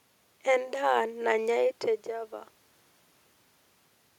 edaa nanyai te java